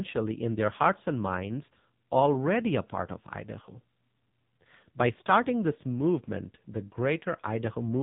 essentially in their hearts and minds already a part of Idaho. By starting this movement, the Greater Idaho